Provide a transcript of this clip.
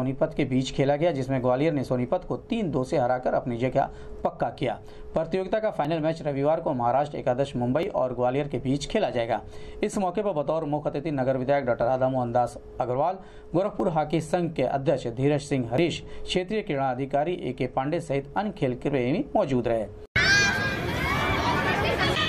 सोनीपत के बीच खेला गया जिसमें ग्वालियर ने सोनीपत को तीन दो से हरा अपनी जगह पक्का किया प्रतियोगिता का फाइनल मैच रविवार को महाराष्ट्र एकादश मुंबई और ग्वालियर के बीच खेला जाएगा इस मौके पर बतौर मुख्य अतिथि नगर विधायक डॉक्टर राधामोहन दास अग्रवाल गोरखपुर हॉकी संघ के अध्यक्ष धीरज सिंह हरीश क्षेत्रीय क्रीड़ा अधिकारी ए के पांडे सहित अन्य खेल प्रेमी मौजूद रहे